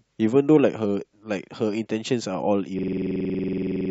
even though like her like her intentions are all ill